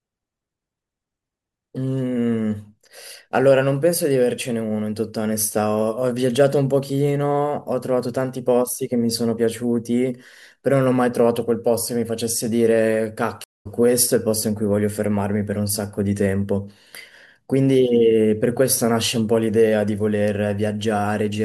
Mm. Allora, non penso di avercene uno, in tutta onestà. Ho, ho viaggiato un pochino, ho trovato tanti posti che mi sono piaciuti, però non ho mai trovato quel posto che mi facesse dire, cacchio, questo è il posto in cui voglio fermarmi per un sacco di tempo. Quindi per questo nasce un po' l'idea di voler viaggiare,